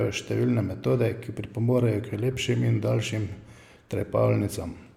številne metode, ki pripomorejo k lepšim in daljšim trepalnicam.